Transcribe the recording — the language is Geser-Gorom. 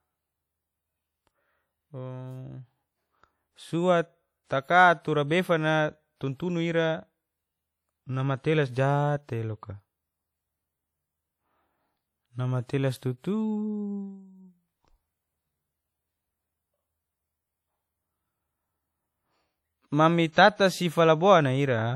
suat tak tura befana tuntunu ira namatelas jat'tei loka, namatelas tutu. Mami tata si falabona ira